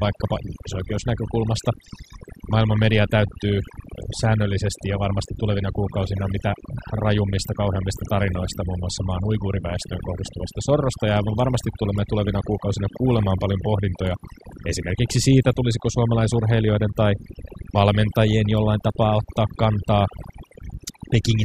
vaikkapa ihmisoikeusnäkökulmasta maailman media täyttyy säännöllisesti ja varmasti tulevina kuukausina mitä rajummista, kauheammista tarinoista, muun muassa maan uiguuriväestöön kohdistuvasta sorrosta. Ja aivan varmasti tulemme tulevina kuukausina kuulemaan paljon pohdintoja esimerkiksi siitä, tulisiko suomalaisurheilijoiden tai valmentajien jollain tapaa ottaa kantaa Pekingin